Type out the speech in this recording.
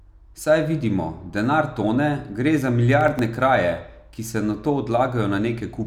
Saj vidimo, denar tone, gre za milijardne kraje, ki se nato odlagajo na neke